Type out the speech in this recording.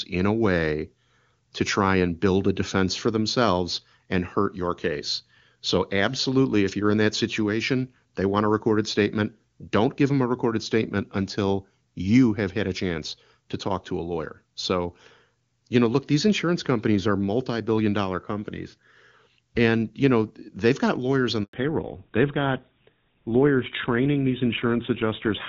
in a way to try and build a defense for themselves and hurt your case. So, absolutely, if you're in that situation, they want a recorded statement. Don't give them a recorded statement until you have had a chance to talk to a lawyer. So, you know, look, these insurance companies are multi billion dollar companies. And, you know, they've got lawyers on payroll. They've got lawyers training these insurance adjusters